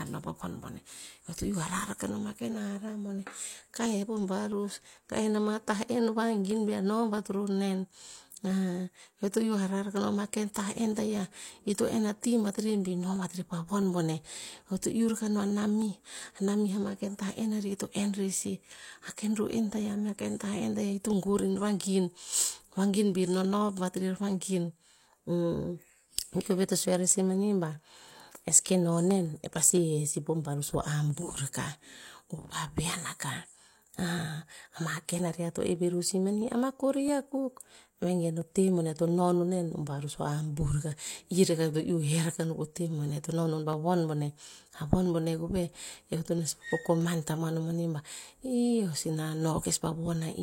kear hop vakuan boneh. kear he po barus ka enn ama ta enn vangin be ear noh bat rer nen. eo to iuh hara non ama ken ta enn taiah ir to enn ati bat rer bih noh bat rer pa von boneh. Eo to iuh rakah no a namih, namih ma ken taa enn arih ito enn rer sih. Ma ken ru'en taiah meh ama ken tah enn taiah ito gon vangin. Vangin bir nonov bat rer vangin. i koveh to sue rarih sih manih ba, eh seke no nen, e pasi he sih po barus o ambuh akah, o vavean akah. a ma ken arih ear to oep reh sih mani ama kori akuk. Vengen o teh veh to nonon nen, barus o ambuh rakah. I suk eo to iuh he rakah po teh boneh, to nonohn pa von boneh. A von boneh koveh, eo to nes vakokoman tamuan a mani ba, i eo sih nanoh kes pa von a